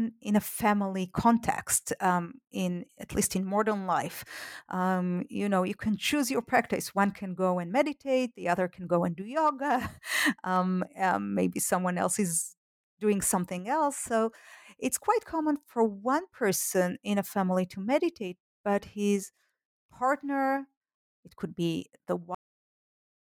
in a family context um, in at least in modern life um, you know you can choose your practice one can go and meditate the other can go and do yoga um, um, maybe someone else is doing something else so it's quite common for one person in a family to meditate but his partner it could be the wife